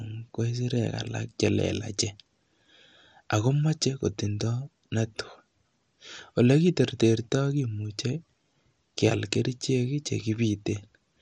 ko isirek alak chelelachen ako moche kotindoi netui, olekiterterto komoche kial kerichek kii chekipiten